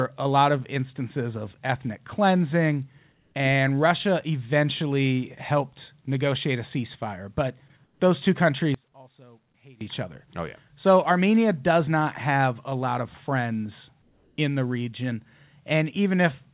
a lot of instances of ethnic cleansing. And Russia eventually helped negotiate a ceasefire. But those two countries also hate each other. Oh, yeah. So Armenia does not have a lot of friends in the region. And even if